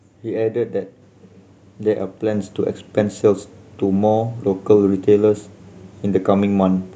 he added that there are plans to expand sales to more local retailers in the coming months